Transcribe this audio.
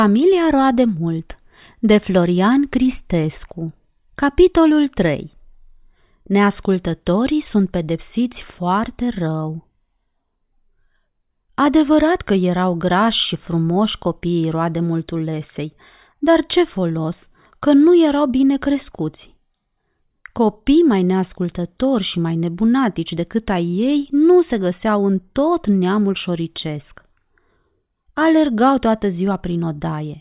Familia roade mult de Florian Cristescu Capitolul 3 Neascultătorii sunt pedepsiți foarte rău. Adevărat că erau grași și frumoși copiii roade multulesei, dar ce folos că nu erau bine crescuți. Copii mai neascultători și mai nebunatici decât ai ei nu se găseau în tot neamul șoricesc. Alergau toată ziua prin odaie.